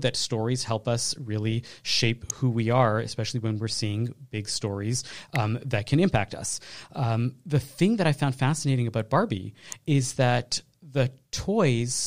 that stories help us really shape who we are, especially when we're seeing big stories um, that can impact us. Um, the thing that I found fascinating about Barbie is that the toys